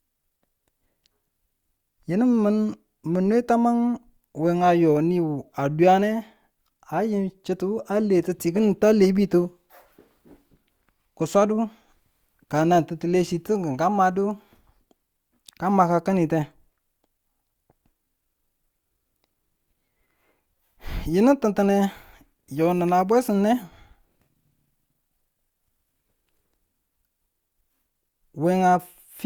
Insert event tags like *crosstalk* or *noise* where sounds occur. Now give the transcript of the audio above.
Yinu mun, mu nwe tamang we a yo nimu a diyane a yi chutuwu wa letu ti wa lebiti, ki swedu kanang ti̱tilechitu ka madu, ka maka ki̱nite *noise* yini tintinne yo nina bwesunme we a